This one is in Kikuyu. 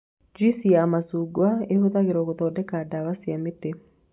Juici ya macungwa ĩhũthagĩrwo gũthondeka ndawa cia mĩtĩ